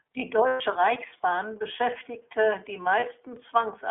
Die Deutsche Reichsbahn beschäftigte die meisten Zwangsarbeiter,